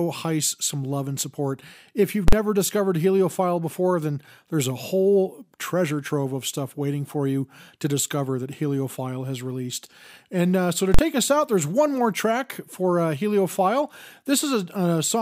Heist some love and support. If you've never discovered Heliophile before, then there's a whole treasure trove of stuff waiting for you to discover that Heliophile has released. And uh, so to take us out, there's one more track for uh, Heliophile. This is a, a, song